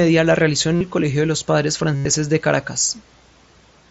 media la realizó en el colegio de los padres franceses de Caracas.